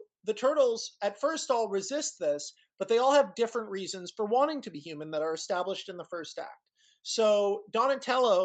the turtles at first all resist this, but they all have different reasons for wanting to be human that are established in the first act. So Donatello